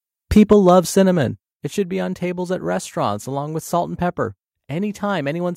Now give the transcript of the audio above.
People love cinnamon. It should be on tables at restaurants along with salt and pepper. Anytime anyone